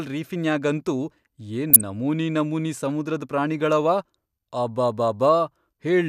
ರೀಫಿನ್ಯಾಗಂತೂ ಏನ್ ನಮೂನಿ ನಮೂನಿ ಸಮುದ್ರದ್ ಪ್ರಾಣಿಗಳವ ಅಬಾಬಾಬಾ